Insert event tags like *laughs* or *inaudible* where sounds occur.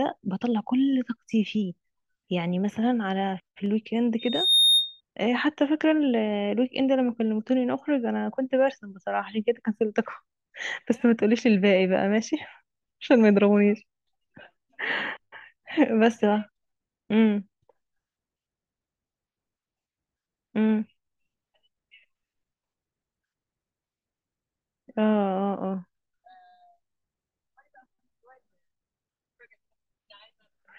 ده بطلع كل طاقتي فيه يعني مثلا على في الويك اند كده إيه، حتى فاكره ال- الويك اند لما كلمتوني نخرج انا كنت برسم بصراحه عشان كده كنسلتكم بس ما تقوليش الباقي بقى ماشي *laughs* عشان ما يضربونيش *laughs* بس بقى امم امم اه اه اه